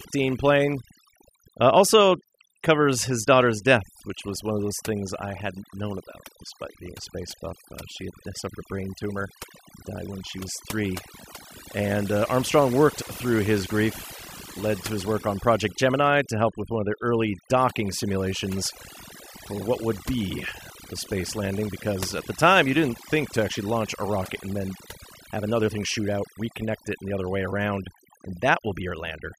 15 plane. Uh, also covers his daughter's death, which was one of those things I hadn't known about, despite being a space buff. Uh, she had suffered a brain tumor died when she was three. And uh, Armstrong worked through his grief, led to his work on Project Gemini to help with one of the early docking simulations for what would be the space landing, because at the time you didn't think to actually launch a rocket and then have another thing shoot out, reconnect it, and the other way around, and that will be your lander.